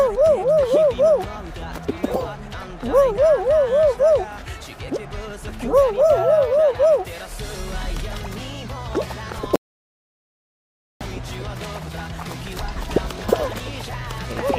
I